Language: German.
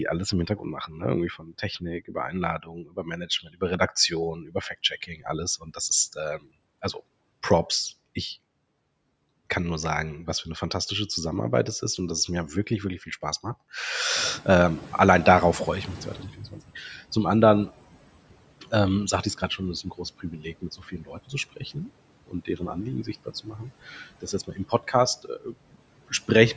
alles im Hintergrund machen, ne? irgendwie von Technik über Einladungen, über Management, über Redaktion, über Fact-Checking, alles. Und das ist, ähm, also Props. Ich kann nur sagen, was für eine fantastische Zusammenarbeit es ist und dass es mir wirklich, wirklich viel Spaß macht. Ähm, allein darauf freue ich mich 2024. Zum anderen, ähm, sagte ich es gerade schon, es ist ein großes Privileg, mit so vielen Leuten zu sprechen und deren Anliegen sichtbar zu machen. Das ist jetzt mal im Podcast. Äh, Sprech